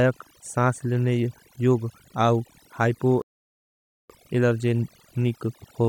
सांस लिने योग और हाईपो। एलरजेनिक